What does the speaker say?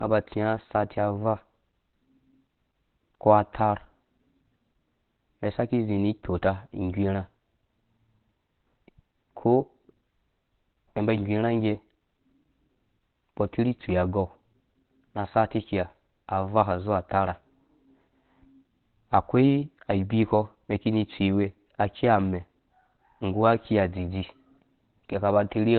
aba atsiã asatia avaa, uko ataar, umɛn iki isaki izĩ ni ikpɔta ing gwirhã ko umɛn imba ing gwirha ngge, umbɔ atirhi itsui agɔu na asati akika avaa na zuwa ataar ha, akoi abi kɔ nggu aki adzidzi, ake aba atirhi